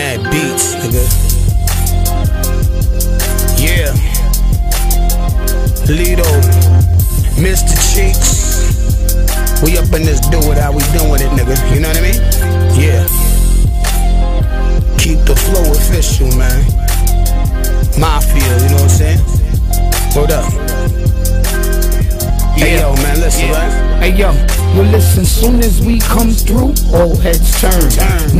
Mad beats, nigga. Yeah. Leto, Mr. Cheeks. We up in this do it how we doing it, nigga. You know what I mean? feel, you know what I'm saying? Hold up. Yeah. Hey, yo, man, listen, yeah. right? Hey yo, you listen, soon as we come through, all heads turn. turn.